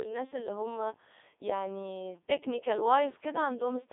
والناس اللي هم يعني تكنيكال وايز كده عندهم استعداد